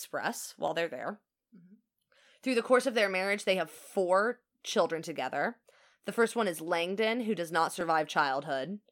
Express while they're there. Mm-hmm. Through the course of their marriage, they have four children together. The first one is Langdon, who does not survive childhood.